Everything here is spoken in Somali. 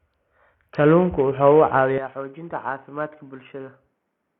Kalluunku waxa uu caawiyaa xoojinta caafimaadka bulshada.